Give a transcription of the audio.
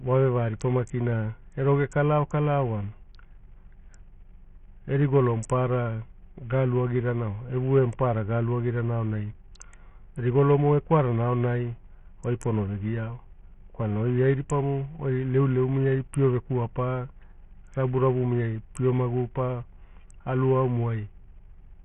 vovevaripa makina eroe gakalao kalao ana. E rigolo maparara galuagirana e uve maparara galuagirana aonai rigolomo e kwalana aonai goi pono vegiao kwalana oi asiripamu oi leuleu miai pio vekua pa ravuravu mia pio navu pa, alu aomuai